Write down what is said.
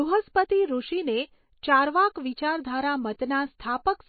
બૃહસ્પતિ ઋષિને ચાર્વાક વિચારધારા મતના સ્થાપક